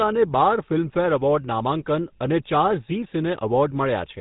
બાર Filmfare award નામાંકન અને ચાર ઝી સિને એવોર્ડ મળ્યા છે.